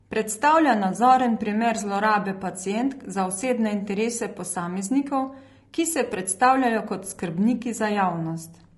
Predstavlja nazoren primer zlorabe pacientk za osebne interese posameznikov, ki se predstavljajo kot skrbniki za javnost.